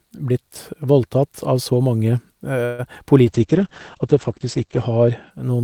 blitt voldtatt av så mange politikere at det faktisk ikke har noen